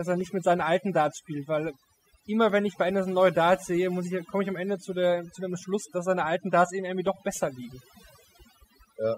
er nicht mit seinen alten Darts spielt, weil immer wenn ich bei Anderson neue Darts sehe, muss ich, komme ich am Ende zu, der, zu dem Schluss, dass seine alten Darts eben irgendwie doch besser liegen. Ja,